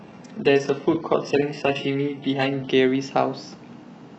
There's A Food Court Selling Sashimi behind Garey's House